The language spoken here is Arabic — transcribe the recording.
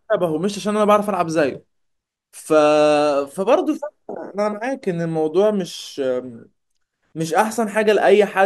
انا شبهه مش عشان انا بعرف العب زيه ف فبرضه فعلاً انا معاك ان الموضوع مش مش احسن حاجة لأي حد